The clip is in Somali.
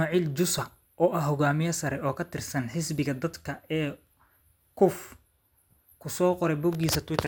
Ismaaciil Jussa, oo ah hogaamiye sare oo ka tirsan Xisbiga Dadka ee Cuf, ku soo qoray bogiisa twitter-ka.